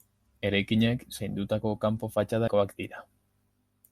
Eraikinek, zaindutako kanpo fatxadak trinkoak dira.